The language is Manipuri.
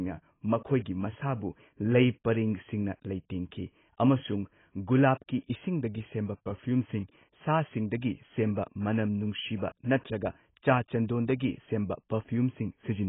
ꯃꯈꯣꯏꯒꯤ ꯃꯁꯥꯕꯨ ꯂꯩ ꯄꯔꯦꯡꯁꯤꯡꯅ ꯂꯩꯇꯦꯡꯈꯤ꯫ ꯑꯃꯁꯨꯡ ꯒꯨꯂꯥꯞꯀꯤ ꯏꯁꯤꯡꯗꯒꯤ ꯁꯦꯝꯕ ꯄꯔꯐꯤꯌꯨꯝꯁꯤꯡ, ꯁꯥꯁꯤꯡꯗꯒꯤ ꯁꯨꯝꯕ ꯃꯅꯝ ꯅꯨꯡꯁꯤꯕ ꯅꯠꯇ꯭ꯔꯒ ꯆꯥ ꯆꯟꯗꯣꯟꯗꯒꯤ ꯁꯦꯝꯕ ꯄꯥꯔꯐꯤꯌꯨꯝꯁꯤꯡ ꯁꯤꯖꯤꯟꯅꯈꯤ꯫